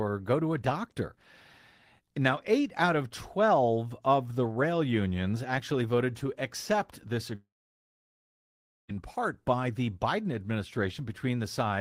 or go to a doctor. Now, eight out of 12 of the rail unions actually voted to accept this in part by the Biden administration between the sides